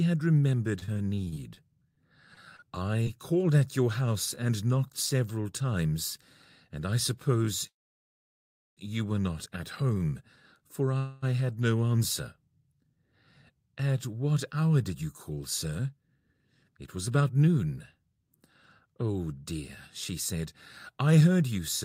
had remembered her need. I called at your house and knocked several times, and I suppose you were not at home, for I had no answer. At what hour did you call, sir? It was about noon. Oh dear, she said. I heard you, sir,